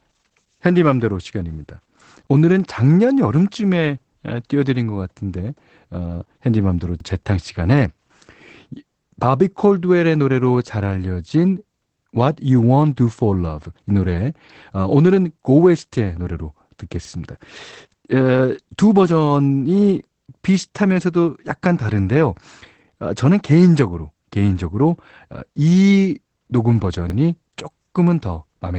현디맘대로 시간입니다. 오늘은 작년 여름쯤에 띄워드린 것 같은데 어, 핸디맘대로 재탕 시간에 바비 콜드웰의 노래로 잘 알려진 What You Want t o For Love 이 노래 어, 오늘은 고웨스트의 노래로 듣겠습니다. 에, 두 버전이 비슷하면서도 약간 다른데요. 어, 저는 개인적으로 개인적으로 어, 이 녹음 버전이 조금은 더 마음에